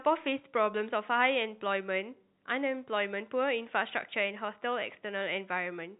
faced problems of high employment unemployment poor infrastructure and hostile external environment